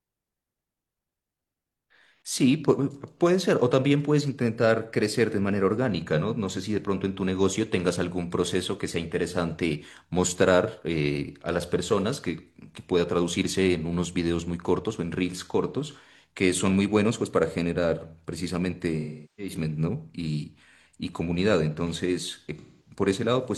Sí, pu- puede ser. O también puedes intentar crecer de manera orgánica, ¿no? No sé si de pronto en tu negocio tengas algún proceso que sea interesante mostrar eh, a las personas que, que pueda traducirse en unos videos muy cortos o en reels cortos, que son muy buenos pues para generar precisamente engagement, ¿no? Y, y comunidad. Entonces, eh, por ese lado pues